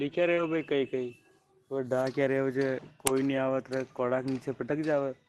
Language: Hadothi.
नि आवे अत्रे क्वाड के नीचे पटक जावे।